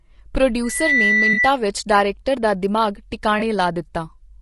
Producer ਨੇ ਮਿੰਟਾਂ ਵਿਚ ਡਾਇਰੈਕਟਰ ਦਾ ਦਿਮਾਗ ਟਿਕਾਣੇ ਲਾ ਦਿੱਤਾ.